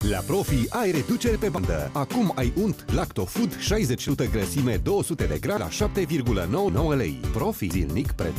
La Profi ai reduceri pe bandă. Acum ai unt Lactofood 60% grăsime 200 de grame la 7,99 lei. Profi, zilnic prețuri